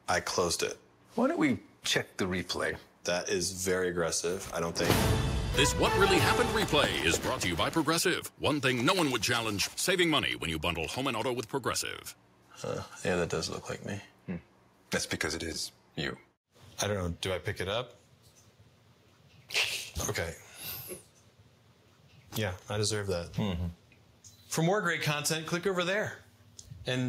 I closed it. Why don't we check the replay? That is very aggressive. I don't think. This What Really Happened replay is brought to you by Progressive. One thing no one would challenge saving money when you bundle home and auto with Progressive. Uh, yeah, that does look like me. Hmm. That's because it is you. I don't know. Do I pick it up? Okay. Yeah, I deserve that. Mm-hmm. For more great content, click over there. And